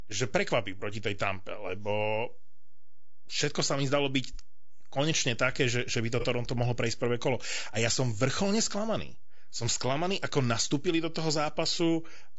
že prekvapí proti tej Tampe, lebo všetko sa mi zdalo byť konečne také, že, že by to Toronto mohlo prejsť prvé kolo. A ja som vrcholne sklamaný. Som sklamaný, ako nastúpili do toho zápasu,